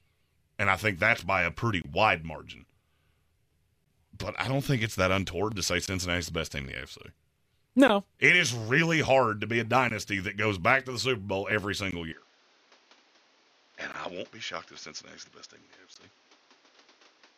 and I think that's by a pretty wide margin. But I don't think it's that untoward to say Cincinnati's the best team in the AFC. No. It is really hard to be a dynasty that goes back to the Super Bowl every single year. And I won't be shocked if Cincinnati's the best team in the AFC.